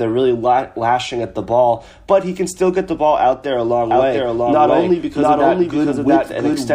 they're really lashing at the ball, but he can still get the ball out there a long way, not only because of that good width and